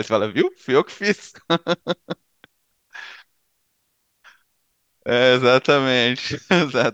e falava, viu? Fui eu que fiz. É, exatamente, exatamente.